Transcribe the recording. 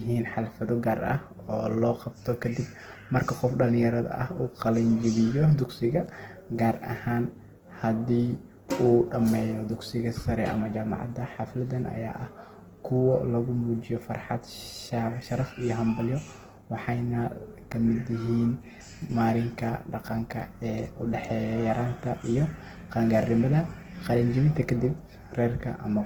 xaflado gaar ah oo la qabto kadib marka qof dhallinyaro ah uu ka qalin jebiyo dugsiga, gaar ahaan haddii uu dhammeeyo dugsiga sare ama jaamacadda. Xafladahan ayaa ah kuwo lagu muujiyo farxad, sharaf iyo hambalyo, waxayna la mid yihiin marinka dhaqanka ee u dhexeeya yaraanta iyo qaangaarnimada. Qalinjebinta kadib, reerka ama